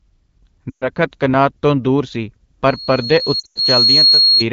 ਦਰੱਖਤ ਕਨਾਤ ਤੋਂ ਦੂਰ ਸੀ, ਪਰ ਪਰਦੇ ਉਤੇ ਚਲਦੀਆਂ ਤਸਵੀਰਾਂ